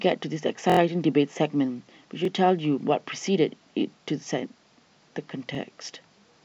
get to this exciting debate segment we should tell you what preceded it to set the context